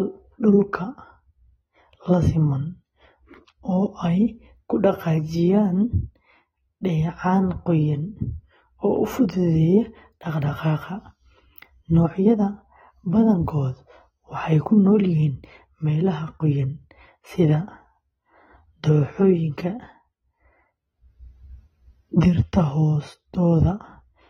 dhulka la siman oo ay ku dhaqaajiyaan dheecaan qoyan oo u fududeeya dhaqdhaqaaqa. Noocyada badankood waxay ku nool yihiin meelaha qoyan sida dooxooyinka, dhirta hoostooda,